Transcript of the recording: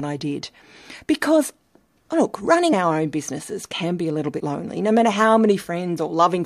I did. Because Oh, look, running our own businesses can be a little bit lonely, no matter how many friends or loving